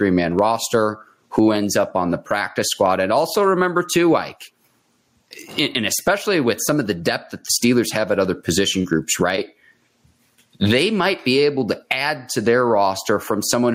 man roster, who ends up on the practice squad. And also remember, too, Ike, and especially with some of the depth that the Steelers have at other position groups, right? They might be able to add to their roster from someone